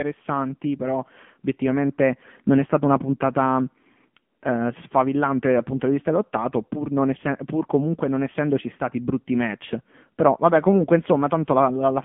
interessanti, però obiettivamente non è stata una puntata eh, sfavillante dal punto di vista dell'ottato, pur, ess- pur, comunque non essendoci stati brutti match. Però vabbè, comunque insomma, tanto la, la, la